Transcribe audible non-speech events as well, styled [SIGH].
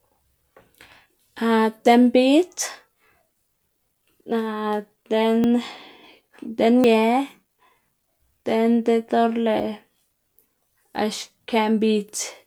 [HESITATION] dën bidz [HESITATION] dën dën ngë, dën diꞌt or lëꞌ xkëꞌ mbidz